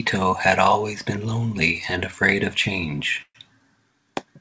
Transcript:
Akito had always been lonely and afraid of change.